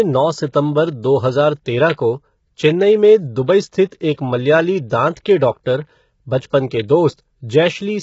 नौ सितंबर दो हजार तेरह को चेन्नई में दुबई स्थित एक मलयाली दाँत का डाक्टर, बचपन के दोस्त जेशली